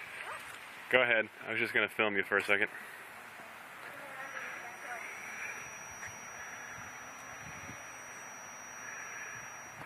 Go ahead. I was just gonna film you for a second.